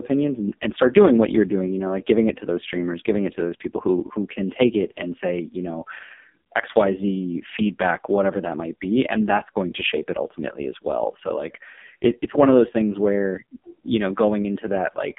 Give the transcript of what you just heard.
opinions and, and start doing what you're doing you know like giving it to those streamers giving it to those people who who can take it and say you know xyz feedback whatever that might be and that's going to shape it ultimately as well so like it, it's one of those things where you know going into that like